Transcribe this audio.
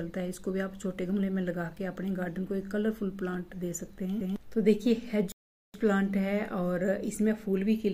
चलता है इसको भी आप छोटे गमले में लगा के अपने गार्डन को एक कलरफुल प्लांट दे सकते हैं तो देखिए हेज प्लांट है और इसमें फूल भी खिलते